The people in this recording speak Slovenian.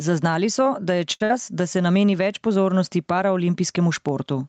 Zaznali so, da je čas, da se nameni več pozornosti paraolimpijskemu športu.